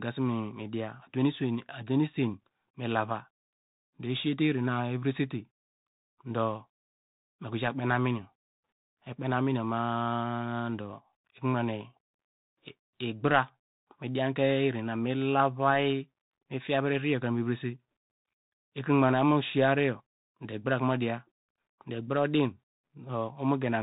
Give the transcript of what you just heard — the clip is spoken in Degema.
igasimidiya adowe nu isen mi lavu do esiyete iri na evre sete do mekro ja kpene amin yor, me kpene amin yor ma- a do igbra mi dianke iri nu, me fiavry iri yor kre mivrese ekre nu oqbanke wo aboko mu genadu